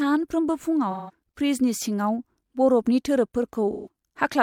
सानफ्रोमबो फुंआव फ्रिजनि सिङाव बरफनि थोरफोफोरखौ